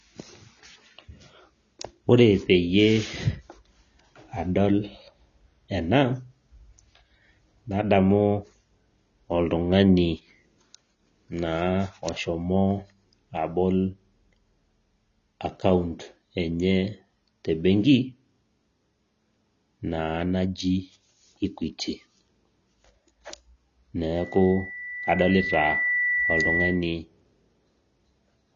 Ore peyie adol ena, nadamu oltung'ani naa oshomo abol akaunt enye tebenki, naa naji Equity. Neeku adolita oltung'ani